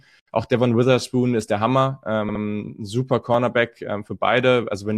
Auch Devon Witherspoon ist der Hammer. Ähm, super Cornerback ähm, für beide. Also wenn